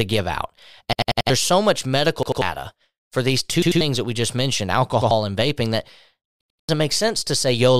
to give out. And so there's so much medical data for these two things that we just mentioned alcohol and vaping that it doesn't make sense to say YOLO